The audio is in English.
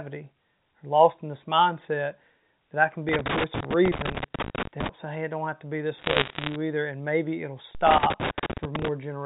lost in this mindset that I can be a voice of reason to help say, hey, it don't have to be this way for you either, and maybe it'll stop for more